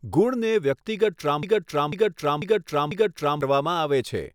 ગુણને વ્યક્તિગત ટ્રામ્પોલાઈનને કરવામાં આવે છે.